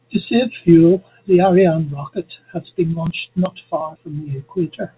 To save fuel, the Ariane rocket has been launched not far from the equator.